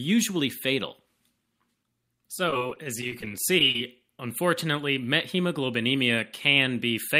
usually fatal. So, as you can see, unfortunately, methemoglobinemia can be